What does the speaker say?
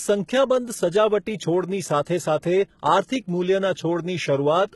સંખ્યાબંધ સજાવટી છોડની સાથે સાથે આર્થિક મૂલ્યના છોડની શરૂઆત